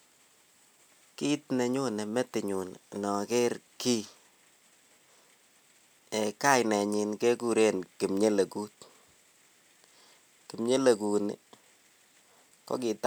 Kiit nenyone metinyun inoker kii kainenyin kekuren kipnyelekut, kipnyelekuni ko kotam